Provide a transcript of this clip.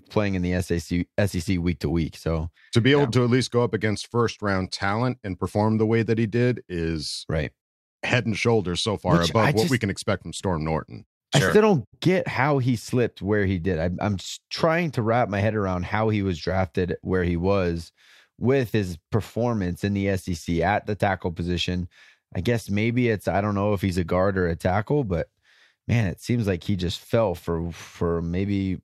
playing in the SEC SEC week to week. So to be yeah. able to at least go up against first round talent and perform the way that he did is right head and shoulders so far Which above just, what we can expect from Storm Norton. Sure. I still don't get how he slipped where he did. I, I'm trying to wrap my head around how he was drafted where he was with his performance in the SEC at the tackle position I guess maybe it's I don't know if he's a guard or a tackle, but man, it seems like he just fell for for maybe